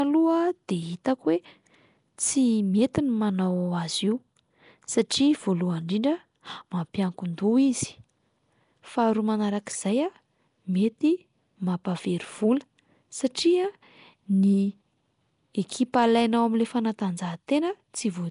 aloha de hitako hoe tsy mety ny manao azy io satria voalohany indrindra mampiankin-doha izy, faharoa manarak'izay a mety mampavery vola satria ny ekipa alainao amin'ilay fantanjahantena tsy